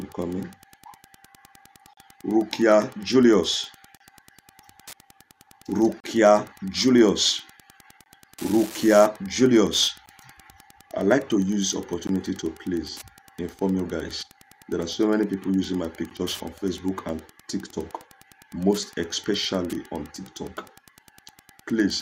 I'm coming. Rukia Julius. Rukia Julius. Rukia Julius. I like to use this opportunity to please inform you guys. There are so many people using my pictures on Facebook and TikTok, most especially on TikTok. Please,